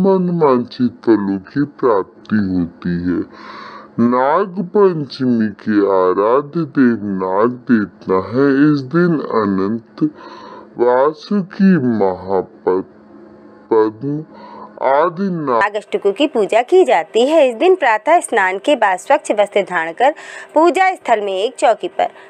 मनवांछित फलों की प्राप्ति होती है नागपंचमी के आराध्य देव नाग देवता है इस दिन अनंत वासुकी महापत पद्म आदि नाग अष्टकों की पूजा की जाती है इस दिन प्रातः स्नान के बाद स्वच्छ वस्त्र धारण कर पूजा स्थल में एक चौकी पर